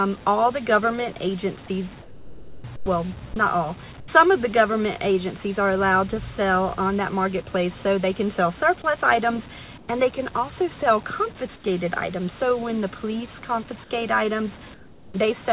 all the government agencies well, not all, some of the government agencies are allowed to sell on that marketplace so they can sell surplus items and they can also sell confiscated items. So when the police confiscate items, they sell